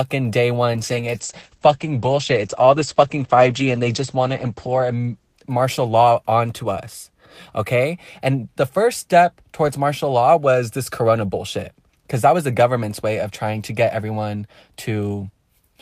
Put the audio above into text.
fucking day one saying it's fucking bullshit. It's all this fucking 5G and they just want to implore a martial law onto us. Okay? And the first step towards martial law was this corona bullshit because that was the government's way of trying to get everyone to